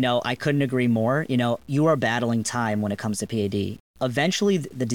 know, I couldn't agree more. You know, you are battling time when it comes to PAD. Eventually, the